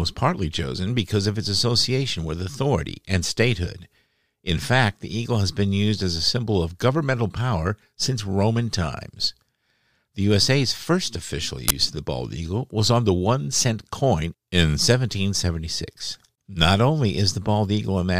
was partly chosen because of its association with authority and statehood. In fact, the eagle has been used as a symbol of governmental power since Roman times. The USA's first official use of the bald eagle was on the one cent coin in 1776. Not only is the bald eagle a